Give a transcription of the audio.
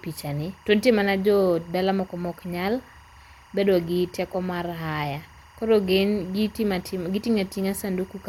pichani tonitie mana jodala moko mok nyal bedo gi teko mar hire. Koro gin giting'o ating'a sanduku